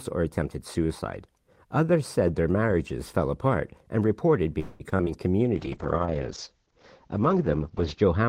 or attempted suicide. Others said their marriages fell apart and reported becoming community pariahs. Among them was Jo